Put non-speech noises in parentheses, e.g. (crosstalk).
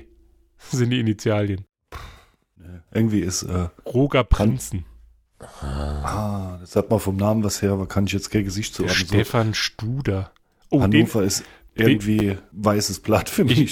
(laughs) sind die Initialien. Irgendwie ist. Äh, Roger Prinzen. Ah, das hat mal vom Namen was her, aber kann ich jetzt kein Gesicht zuordnen. Stefan Studer. Oh, Hannover den, ist irgendwie den, weißes Blatt für mich. Ich,